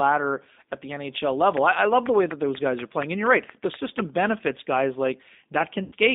ladder at the NHL level. I, I love the way that those guys are playing. And you're right, the system benefits guys like that can skate.